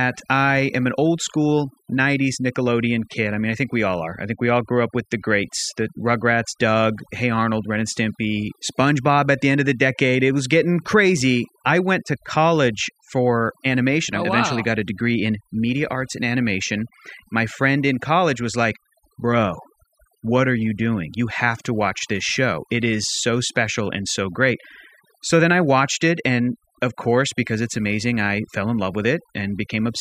I am an old school 90s Nickelodeon kid. I mean, I think we all are. I think we all grew up with the greats, the Rugrats, Doug, Hey Arnold, Ren and Stimpy, SpongeBob at the end of the decade. It was getting crazy. I went to college for animation. Oh, I eventually wow. got a degree in media arts and animation. My friend in college was like, "Bro, what are you doing? You have to watch this show. It is so special and so great." So then I watched it and of course, because it's amazing, I fell in love with it and became